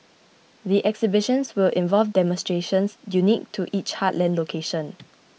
the exhibitions will involve demonstrations unique to each heartland location